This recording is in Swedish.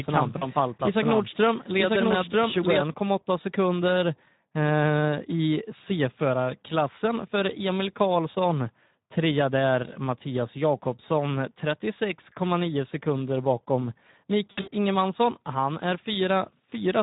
i kampen om pallplatserna. Isak Nordström leder med 21,8 sekunder eh, i C-förarklassen före Emil Karlsson. Trea där Mattias Jakobsson 36,9 sekunder bakom Mikael Ingemansson. Han är fyra, fyra